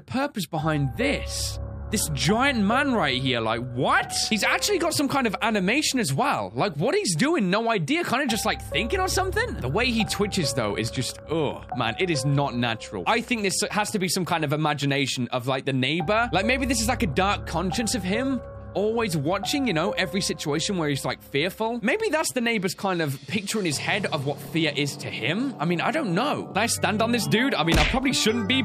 purpose behind this? This giant man right here, like, what? He's actually got some kind of animation as well. Like, what he's doing, no idea. Kind of just, like, thinking or something. The way he twitches, though, is just, oh, man, it is not natural. I think this has to be some kind of imagination of, like, the neighbor. Like, maybe this is, like, a dark conscience of him always watching, you know, every situation where he's like fearful. Maybe that's the neighbor's kind of picture in his head of what fear is to him. I mean, I don't know. Can I stand on this dude? I mean, I probably shouldn't be,